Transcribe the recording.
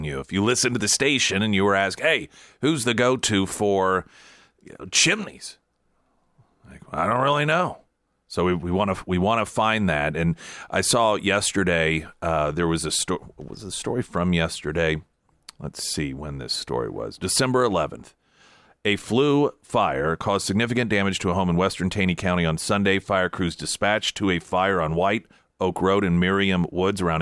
you. If you listen to the station and you were asked, hey, who's the go to for you know, chimneys? Like, I don't really know. So we want to we want to find that. And I saw yesterday uh, there was a story was a story from yesterday. Let's see when this story was December 11th. A flue fire caused significant damage to a home in western Taney County on Sunday. Fire crews dispatched to a fire on White Oak Road in Merriam Woods around